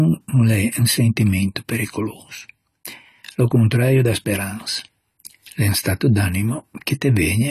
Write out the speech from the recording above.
o l'é un sentimento pericoloso. O l'é o conträio da speransa. L'é un stæto d'animo che te vëgne